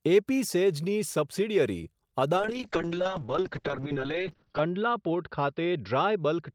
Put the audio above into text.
એપીસેઝની subsidiary, Adani Kandla bulk ટર્મિનલે, Kandla port ખાતે dry bulk